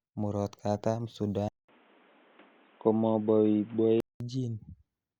Murot Katam Sudan komoboiboenyin